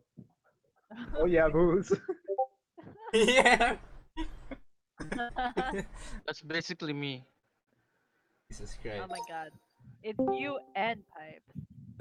oh yeah, booze. yeah. That's basically me. Jesus Christ. Oh my god. It's you and pipe.